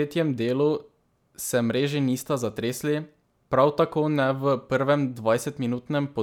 tretjem delu se mreži nista zatresli, prav tako ne v prvem dvajsetminutnem